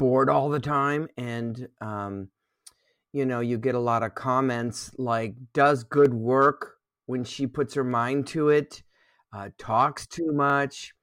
bored all the time, and um, you know, you get a lot of comments like, does good work when she puts her mind to it, uh, talks too much,